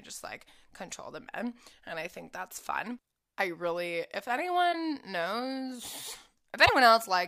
just like control the men. And I think that's fun. I really, if anyone knows, if anyone else likes